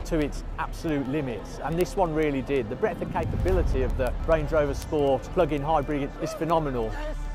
to its absolute limits, and this one really did. The breadth of capability of the Range Rover Sport plug-in hybrid is phenomenal.